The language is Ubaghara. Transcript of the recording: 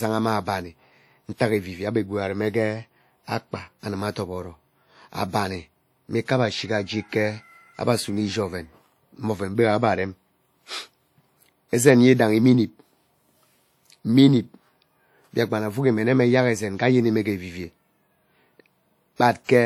azagha me abani utak evivei ebe gwood arume rei akpaa aruma adoboro abani me ike ebe usume ishi oven mme oven gweegha ebe arem ezen yedaihi mme ineep mme imeep biakpan avuki me mme eyak ezen gee gyeme gee evivei kpat ke